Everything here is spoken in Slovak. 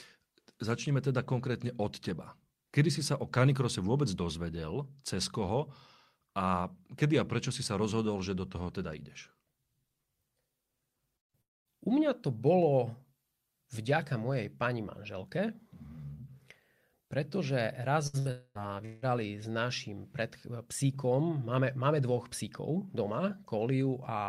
začneme teda konkrétne od teba. Kedy si sa o Kanikrose vôbec dozvedel, cez koho a kedy a prečo si sa rozhodol, že do toho teda ideš? U mňa to bolo vďaka mojej pani manželke, pretože raz sme sa vybrali s našim pred, psíkom, máme, máme dvoch psíkov doma, Koliu a